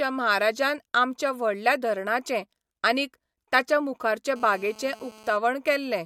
म्हाराजान आमच्या व्हडल्या धरणाचें आनीक ताच्या मुखारचे बागेचें उक्तावण केल्लें.